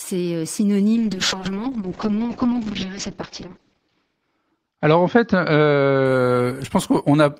synonyme de changement Donc comment, comment vous gérez cette partie-là alors en fait, euh, je pense qu'on n'a